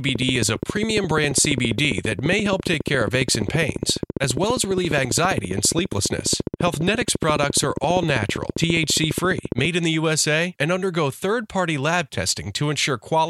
CBD is a premium brand CBD that may help take care of aches and pains, as well as relieve anxiety and sleeplessness. HealthNetics products are all natural, THC free, made in the USA, and undergo third party lab testing to ensure quality